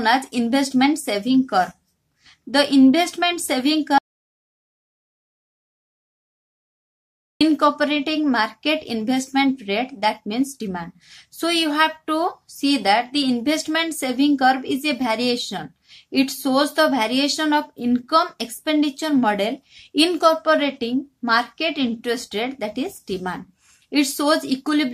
as investment saving curve. The investment saving curve incorporating market investment rate that means demand. So you have to see that the investment saving curve is a variation. It shows the variation of income expenditure model incorporating market interest rate that is demand. It shows equilibrium